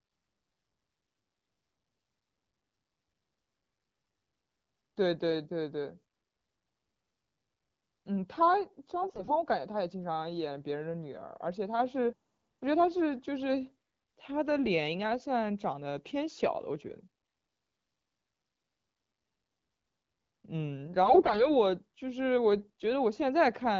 对对对对，嗯，他张子枫，我感觉他也经常演别人的女儿，而且他是，我觉得他是就是他的脸应该算长得偏小的，我觉得。嗯，然后我感觉我就是我觉得我现在看